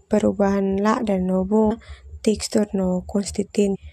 Perubahan lada no bo tekstur no kosistensi.